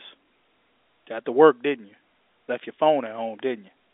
Got to work, didn't you? Left your phone at home, didn't you?